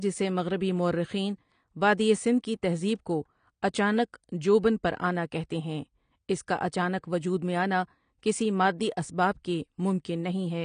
جسے مغربی مورخین وادی سندھ کی تہذیب کو اچانک جو بن پر آنا کہتے ہیں اس کا اچانک وجود میں آنا کسی مادی اسباب کے ممکن نہیں ہے ۔